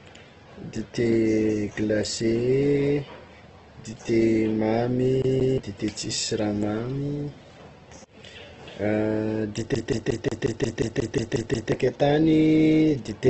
dite glace, dite mamy, dite tsisy siramamy, dite sakaitany, dite